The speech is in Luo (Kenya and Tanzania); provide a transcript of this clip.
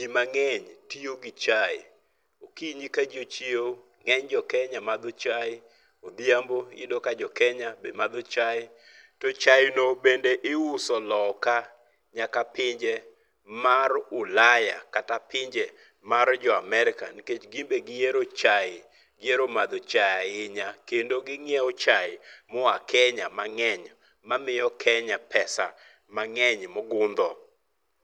mang'eny tiyo gi chae. Okinyi kaji ochiewo, ng'eny jo Kenya madho chae, odhiambo iyudo ka jo Kenya be madho chae. To chaeno bende iuso loka nyaka pinje mar Ulaya kata pinje mar jo Amerka. Nikech gimbe gihero chae, gihero madho chae ahinya kendo ging'iewo chae moa Kenya mang'eny kendo gimiyo Kenya pesa mang'eny mogundho.